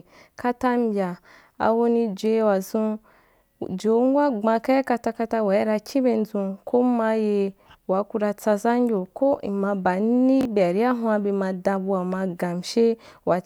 kata mbya, awanì joi wazun, jom wagban kai katakuta waa ira kin ben zun, koma ye waa kura tsazam yo, ko nma bannì bearîa hun’a be ma dan bua ma gamghe